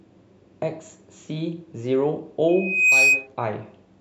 X C zero O five I